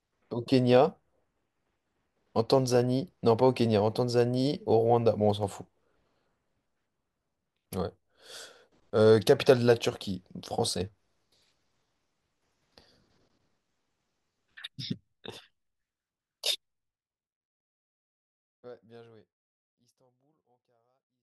au Kenya, en Tanzanie. Non, pas au Kenya, en Tanzanie, au Rwanda. Bon, on s'en fout. Ouais. Euh, capitale de la Turquie, français. Ouais, bien joué. Istanbul, Ankara,